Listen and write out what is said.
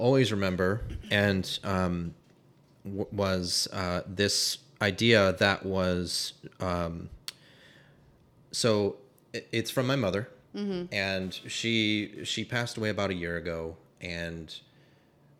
always remember and um, w- was uh, this idea that was um, so it, it's from my mother mm-hmm. and she she passed away about a year ago and